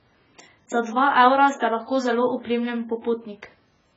Za dva evra ste lahko zelo opremljen popotnik.